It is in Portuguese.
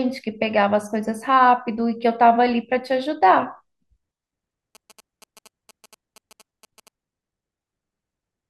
que pegava as coisas rápido e que eu estava ali para te ajudar.